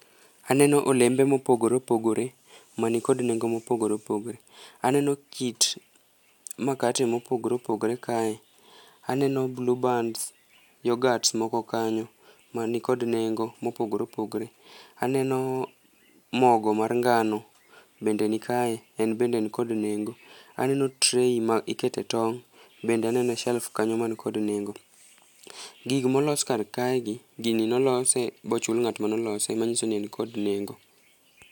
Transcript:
Aneno olembe mopogore opogore mani kod nengo mopogore opogore. Aneno kit makate mopogore opogore kae. Aneno bluebands, yoghurts moko kanyo mani kod nengo mopogore opogore. Aneno mogo mar ngano bende nikae, en bende en kod nengo. Aneno tray ma ikete tong',bende aneno e shelf kanyo man kod nengo. Gigo molos kar kaegi ,gini nolose bochul ng'at manolose manyiso ni en kod nengo.